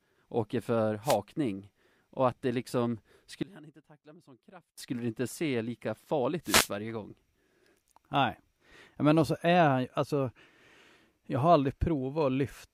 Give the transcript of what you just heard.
åker för hakning. Och att det liksom, skulle han inte tackla med sån kraft skulle det inte se lika farligt ut varje gång. Nej, men och är han alltså jag har aldrig provat att lyfta